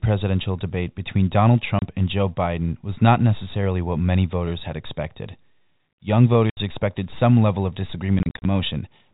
presidential debate between Donald Trump and Joe Biden was not necessarily what many voters had expected. Young voters expected some level of disagreement and commotion,